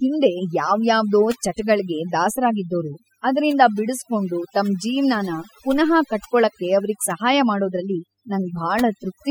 ಹಿಂದೆ ಯಾವ್ಯಾವ್ದೋ ಚಟಗಳ್ಗೆ ದಾಸರಾಗಿದ್ದೋರು ಅದ್ರಿಂದ ಬಿಡುಸ್ಕೊಂಡು ತಮ್ ಜೀವ್ನನ ಪುನಃ ಕಟ್ಕೊಳಕ್ಕೆ ಅವ್ರಿಗ್‌ ಸಹಾಯ ಮಾಡೋದ್ರಲ್ಲಿ ನಂಗ್‌ ಭಾಳ ತೃಪ್ತಿ